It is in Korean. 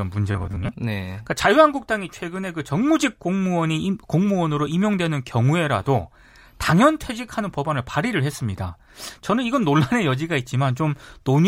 문제거든요. 네. 그러니까 자유한국당이 최근에 그 정무직 공무원이 임, 공무원으로 임용되는 경우에라도 당연 퇴직하는 법안을 발의를 했습니다. 저는 이건 논란의 여지가 있지만 좀 논의해